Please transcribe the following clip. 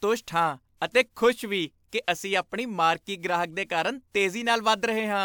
ਹਾਂ ਅਤੇ ਖ਼ੁਸ਼ ਵੀ ਕਿ ਅਸੀਂ ਆਪਣੇ ਮਾਰਕੀ ਗ੍ਰਾਹਕ ਦੇ ਕਾਰਨ ਤੇਜ਼ੀ ਨਾਲ ਵੱਧ ਰਹੇ ਹਾਂ।